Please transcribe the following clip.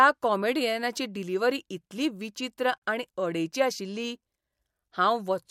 त्या कॉमेडियनाची डिलिव्हरी इतली विचित्र आनी अडेची आशिल्ली! हांव वच्चों